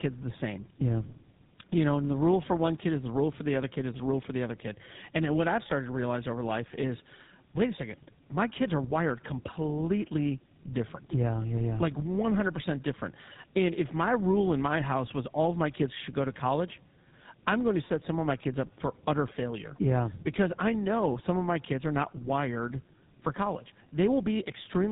kids the same. Yeah you know, and the rule for one kid is the rule for the other kid is the rule for the other kid. And what I've started to realize over life is, wait a second, my kids are wired completely different. Yeah, yeah, yeah. Like 100% different. And if my rule in my house was all of my kids should go to college, I'm going to set some of my kids up for utter failure. Yeah. Because I know some of my kids are not wired for college. They will be extremely